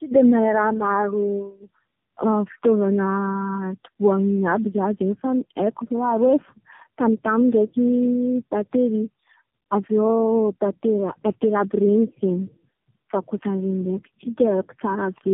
Tsy de mahay raha maro fitaovan̈a doboan̈a àby zah zen̈y fa ny haiko zen̈y aroe fo tam-tam ndraiky bateria aveo batera àby ren̈y zen̈y fa ankoatra ny zen̈y ndraiky tsy de haiko tsara